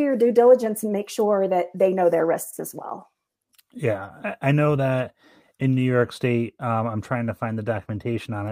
your due diligence and make sure that they know their risks as well. Yeah, I know that in New York State, um, I'm trying to find the documentation on